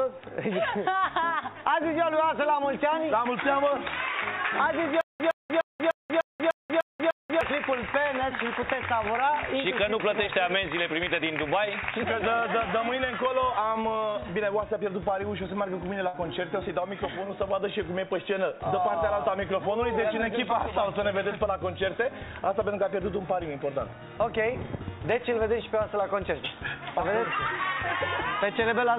Azi e ziua lui Oase, la mulți ani! La mulți ani, bă! Azi e ziua videoclipul pe net și îl puteți savura. Și că nu plătește amenziile primite din Dubai. Și că de, de, de mâine încolo am... Uh, bine, oase a pierdut pariul și o să meargă cu mine la concerte, o să-i dau microfonul să vadă și cum e pe scenă de partea alta a microfonului. Deci în echipa asta o să ne vedeți pe la concerte. Asta pentru că a pierdut un pariu important. Ok. Deci îl vedeți și pe oase la concert. Să vedeți. Pe Cerebel ați